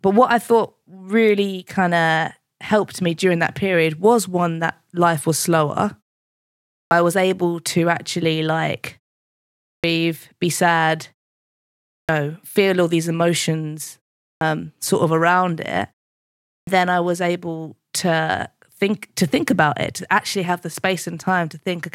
but what I thought really kind of helped me during that period was one that life was slower. I was able to actually like grieve, be sad, know, feel all these emotions um, sort of around it. then I was able to think to think about it, to actually have the space and time to think,